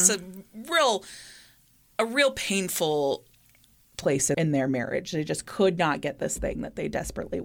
just a mm. real, a real painful place in their marriage. They just could not get this thing that they desperately